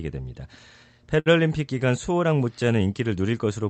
됩니다. 패럴림픽 기간 수호랑 못지않은 인기를 누릴 것으로